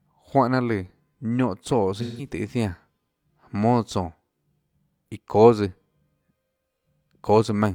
Juánhã jnanà lùã niónhã tsoã søâ tùhå iâ jniánã jmónâ tsónå iã çóâ tsøã çóâ tsøã maùnã.